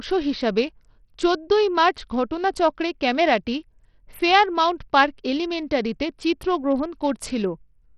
হিসাবে চোদ্দোই মার্চ ঘটনাচক্রে ক্যামেরাটি ফেয়ারমাউন্ট পার্ক এলিমেন্টারিতে চিত্রগ্রহণ করছিল।